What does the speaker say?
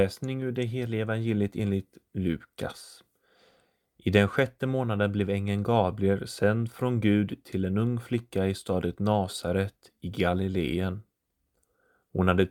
Läsning ur det heliga evangeliet enligt Lukas. I den sjätte månaden blev ängeln Gabriel sänd från Gud till en ung flicka i stadet Nasaret i Galileen. Hon hade